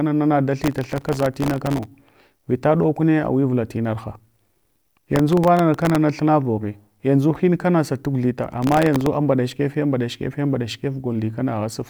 nada thitalha kaza tina kano. Vita ɗaulaune awivula tinar ha. Yanʒu vananakana thina voghe yanzu hinkana sa tugthida amayanʒu ambaɗa shikefe ambaɗa shikefe gol ndkana. Agha sufsi